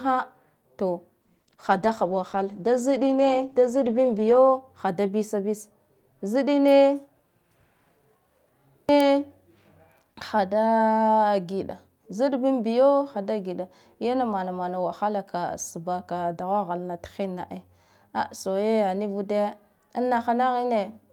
to hada hab wahal da ziɗine da ziɗ bin biyo hada bisa bisa ziɗine a hadaa giɗa, ziɗ bin biyo hada giɗa yana mana mana wahala ka sbbaka duhwa hwalna thinna a'a soyayya, nivude an nahha naha hine